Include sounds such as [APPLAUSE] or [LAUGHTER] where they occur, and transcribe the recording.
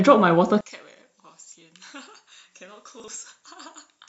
drop my water cap eh !wah! sian [LAUGHS] cannot close [LAUGHS]